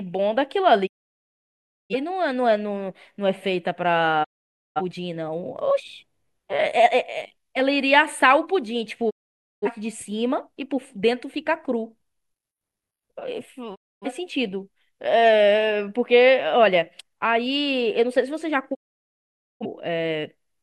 bom daquilo ali. não é, não é, não, não é feita pra, pudim, não. Oxi. É, é, é, é, ela iria assar o pudim, tipo, parte de cima e por dentro fica cru. É, f- Faz sentido. É, porque, olha, aí, eu não sei se você já é,